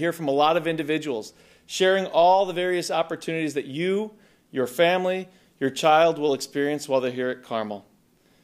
hear from a lot of individuals sharing all the various opportunities that you, your family, your child will experience while they're here at Carmel.